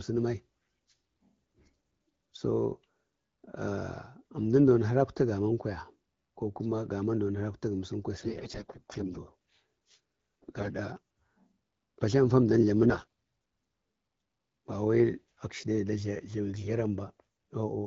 gəmsənəm ai. So əmdən duwon har akwta gaman kwaya kukuma gamu akwtan əmsən kwaya sai achi aikok femdo. Fada patlanfa əmdan jlamuna bawai akchi da ne da jlawi